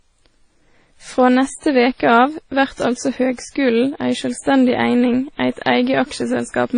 Frå neste veke av vert altså høgskulen ei sjølvstendig eining, eit eige aksjeselskap